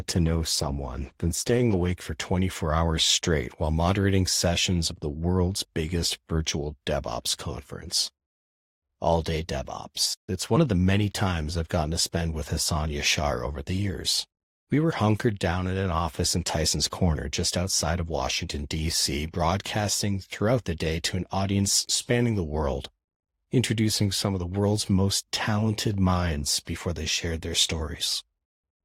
to know someone than staying awake for 24 hours straight while moderating sessions of the world's biggest virtual DevOps conference. All Day DevOps. It's one of the many times I've gotten to spend with Hassan Yasar over the years. We were hunkered down in an office in Tyson's Corner just outside of Washington, D.C., broadcasting throughout the day to an audience spanning the world, introducing some of the world's most talented minds before they shared their stories.